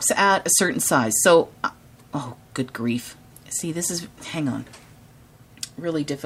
at a certain size. So, uh, oh, good grief. See, this is, hang on. Really